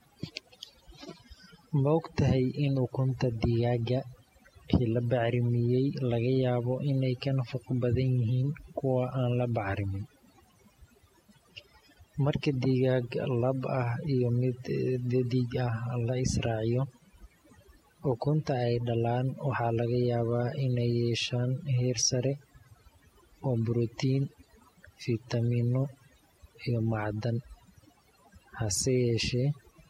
Ma ogtahay in ukunta digaaga ee la bacrimiyay laga yaabo inay ka nafaqo badan yihiin kuwa aan la bacrimin? Marka digaag lab ah iyo mid dheddig ah la is raaciyo, ukunta ay dhalaan waxaa laga yaabaa inay yeeshaan heer sare oo borotiin, fiitamiinno iyo macdan. Hase yeeshee,